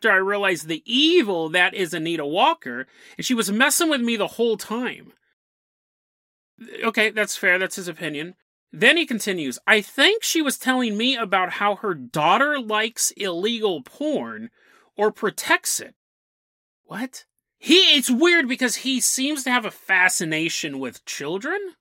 I realized the evil that is Anita Walker, and she was messing with me the whole time. Okay, that's fair. That's his opinion. Then he continues I think she was telling me about how her daughter likes illegal porn or protects it. What? He it's weird because he seems to have a fascination with children